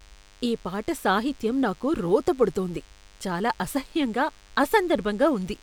ఈ పాట సాహిత్యం నాకు రోత పుడుతోంది. చాలా అసహ్యంగా, అసందర్భంగా ఉంది.